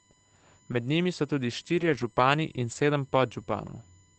Med njimi so tudi štirje župani in sedem podžupanov.